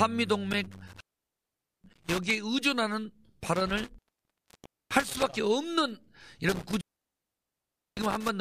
한미 동맹, 여기에 의존하는 발언을 없는 이런 한반도